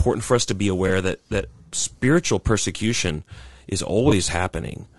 important for us to be aware that, that spiritual persecution is always happening.